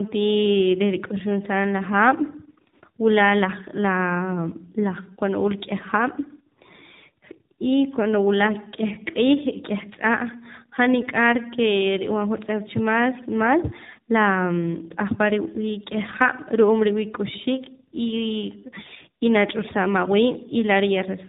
ro'ntii rej rik'uxunsaam la haab' wula laa la cuando wula k'eh hab' y cuando wula k'eh q'iij y k'eh tz'aa' han niq'ar ke rub'an juntz'ep cha mas mal laa ahpare' wii k'eh hab' ru'uub' riwii' k'uxik y inach'ur saam awiib' la laa' riye'